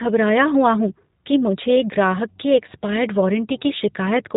घबराया हुआ हूँ कि मुझे एक ग्राहक के एक्सपायर्ड वारंटी की शिकायत को